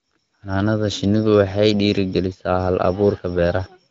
Xannaanada shinnidu waxay dhiirigelisaa hal-abuurka beeraha.